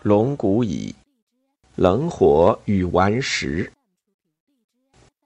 冷火与顽石，